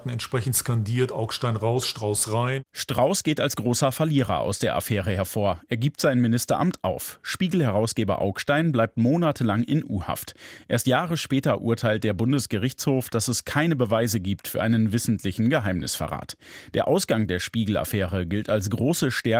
entsprechend skandiert, Augstein raus, Strauß rein. Strauß geht als großer Verlierer aus der Affäre hervor. Er gibt sein Ministeramt auf. Spiegel-Herausgeber Augstein bleibt monatelang in U-Haft. Erst Jahre später urteilt der Bundesgerichtshof, dass es keine Beweise gibt für einen wissentlichen Geheimnisverrat. Der Ausgang der Spiegel-Affäre gilt als große Stärkung